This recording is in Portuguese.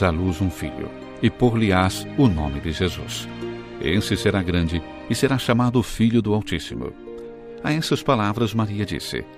à luz um filho, e por-lhe-ás o nome de Jesus. Esse será grande e será chamado Filho do Altíssimo. A essas palavras Maria disse: